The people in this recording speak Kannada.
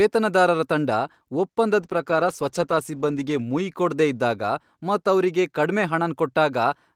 ವೇತನದಾರರ ತಂಡ ಒಪ್ಪಂದದ್ ಪ್ರಕಾರ ಸ್ವಚ್ಛತಾ ಸಿಬ್ಬಂದಿಗೆ ಮುಯ್ಯಿ ಕೊಡ್ದೆ ಇದ್ದಾಗ ಮತ್ ಅವ್ರಿಗೆ ಕಡ್ಮೆ ಹಣನ್ ಕೊಟ್ಟಾಗ